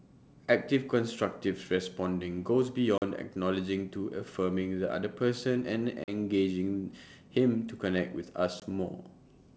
active constructive responding goes beyond acknowledging to affirming with the other person and engaging him to connect with us more